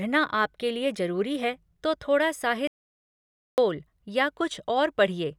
पढ़ना आपके लिए जरूरी है तो थोड़ा साहित्य, भूगोल या कुछ और पढ़िए।